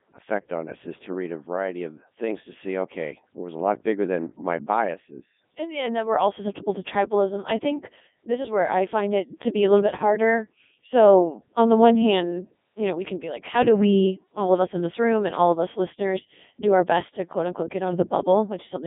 effect on us is to read a variety of things to see okay it was a lot bigger than my biases and and we're all susceptible to tribalism i think this is where i find it to be a little bit harder so on the one hand you know we can be like how do we all of us in this room and all of us listeners do our best to quote unquote get out of the bubble which is something